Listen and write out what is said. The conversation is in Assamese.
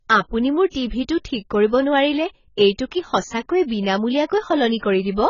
আপুনি মোৰ টিভিটো ঠিক কৰিব নোৱাৰিলে এইটো কি সঁচাকৈয়ে বিনামূলীয়াকৈ সলনি কৰি দিব?